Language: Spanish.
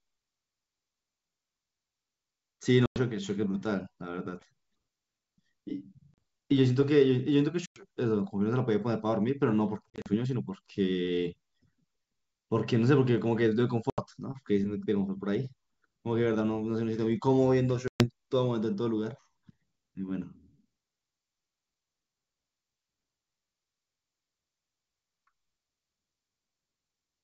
Sí, no, Shrek, Shrek es brutal, la verdad. Y, y yo siento que, yo, yo siento que Shrek, eso, como que no se la podía poner para dormir, pero no porque sueño, sino porque, porque, no sé, porque como que es de confort, ¿no? Que dicen de confort por ahí. Como que, de verdad, no, no sé, me siento muy cómodo viendo Shrek en todo momento, en todo lugar, y bueno.